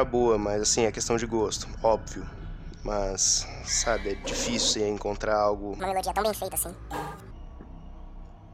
boa, mas assim, é questão de gosto, óbvio. Mas, sabe, é difícil encontrar algo, uma melodia tão bem feita assim.